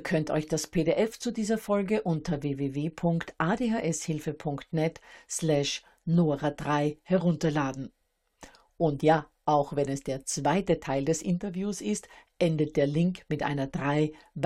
könnt euch das PDF zu dieser Folge unter www.adhshilfe.net slash nora3 herunterladen. Und ja, auch wenn es der zweite Teil des Interviews ist, endet der Link mit einer 3,